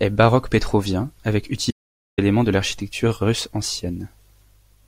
est baroque pétrovien, avec utilisation d'éléments de l'architecture russe ancienne.